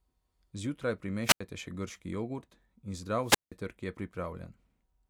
Zjutraj primešajte še grški jogurt in zdrav zajtrk je pripravljen!